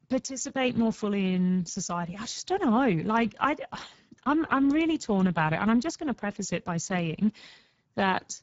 participate more fully in society. I just don't know. Like I, I'm I'm really torn about it, and I'm just going to preface it by saying that